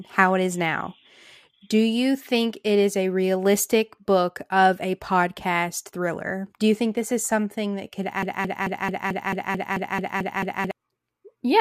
how it is now, do you think it is a realistic book of a podcast thriller? Do you think this is something that could